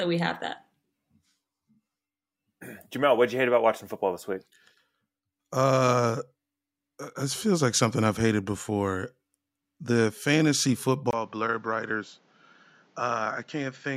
that we have that. Jamel, what'd you hate about watching football this week? Uh, this feels like something I've hated before. The fantasy football blurb writers. Uh, I can't think